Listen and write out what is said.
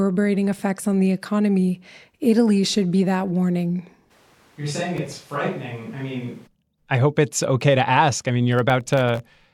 reverberating effects on the economy, Italy should be that warning. You're saying it's frightening. I mean, I hope it's okay to ask. I mean, you're about to